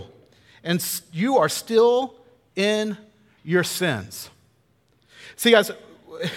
and you are still in your sins. See, guys,